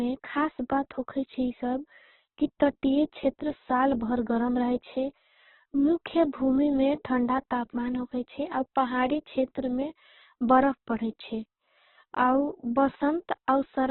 में खास बात होगा है इसाब कि तटीये छेतर। साल भर गरम रहें छे मुखे भूमी में ठंड़ा तापमान होगा है छे। अब पहाडी छेतर में बरफ पड़ें छे आउ बसंत आउ